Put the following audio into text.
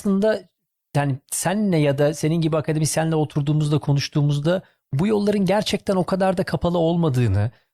aslında yani senle ya da senin gibi akademisyenle oturduğumuzda, konuştuğumuzda bu yolların gerçekten o kadar da kapalı olmadığını,